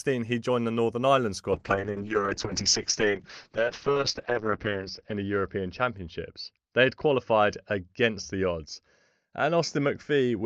he joined the Northern Ireland squad playing in Euro 2016, their first ever appearance in a European Championships. They had qualified against the odds, and Austin McPhee,